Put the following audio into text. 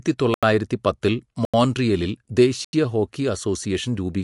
തൊള്ളായിരത്തി പത്തിൽ മോൺട്രിയലിൽ ദേശീയ ഹോക്കി അസോസിയേഷൻ